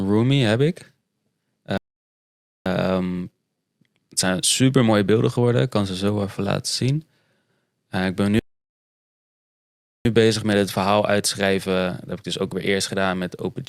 roomie, heb ik. Ehm, het zijn super mooie beelden geworden. Ik kan ze zo even laten zien. Eh, ik ben nu bezig met het verhaal uitschrijven. Dat heb ik dus ook weer eerst gedaan met Open